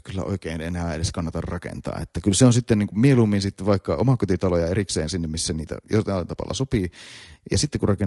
kyllä oikein enää edes kannata rakentaa. Että kyllä se on sitten niin kuin mieluummin sitten vaikka omakotitaloja erikseen sinne, missä niitä jotain tapalla sopii. Ja sitten kun rakennetaan